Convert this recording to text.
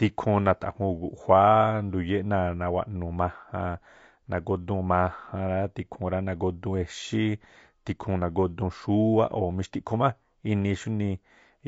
Tikhuu nata̱ꞌju̱u guꞌjuáá nduyéꞌ náa̱ nawaꞌnu majan, nagódúu̱n majan tikhuun rá, nagódúu̱n exí, tikhuun nagódúún xúwáꞌ o̱ mixtiꞌkhu má inii xunii